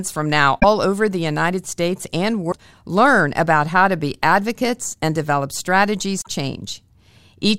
from now all over the United States and world learn about how to be advocates and develop strategies change. Each